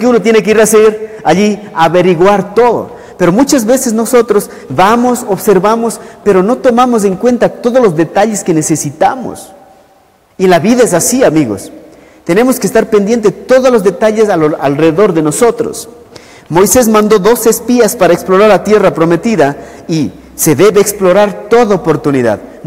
que uno tiene que ir a hacer allí? Averiguar todo. Pero muchas veces nosotros vamos, observamos, pero no tomamos en cuenta todos los detalles que necesitamos. Y la vida es así, amigos. Tenemos que estar pendiente de todos los detalles alrededor de nosotros. Moisés mandó dos espías para explorar la tierra prometida y se debe explorar toda oportunidad.